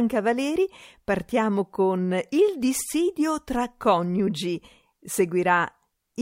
Valeri, partiamo con Il dissidio tra coniugi, seguirà